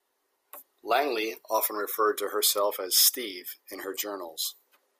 Langley often referred to herself as 'Steve' in her journals.